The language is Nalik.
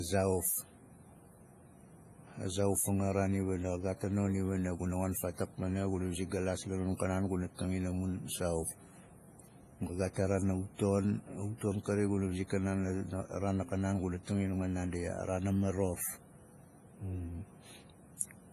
zaauf a zaauf anga a raan i wana xa gaat a non i wana guna waan faatak pana guna wizik galaas la non a kanaan guna tangin a mun saauf ka gaat a raan a uton a ton kari guna wizik kanaan laraa raan a kanaan guna tangin nanga